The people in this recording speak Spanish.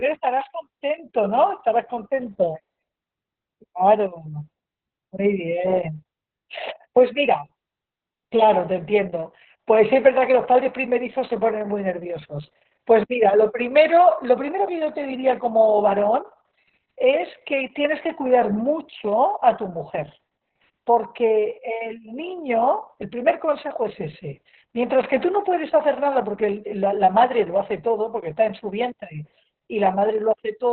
estarás contento, ¿no? Estarás contento. Claro, muy bien. Pues mira. Claro, te entiendo. Pues sí es verdad que los padres primerizos se ponen muy nerviosos. Pues mira, lo primero, lo primero que yo te diría como varón es que tienes que cuidar mucho a tu mujer porque el niño, el primer consejo es ese. Mientras que tú no puedes hacer nada porque el- la, la madre lo hace todo, porque está en su vientre y la madre lo hace